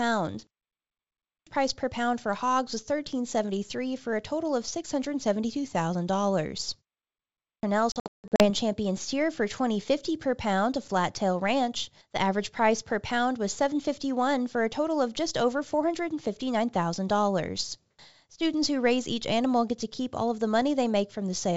pound. The price per pound for hogs was thirteen seventy-three dollars for a total of $672,000. Trinnell sold her Grand Champion steer for twenty fifty dollars per pound to Flattail Ranch. The average price per pound was seven fifty-one dollars for a total of just over $459,000. Students who raise each animal get to keep all of the money they make from the sale,